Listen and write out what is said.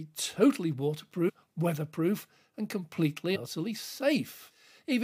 totally waterproof, weatherproof, and completely utterly safe.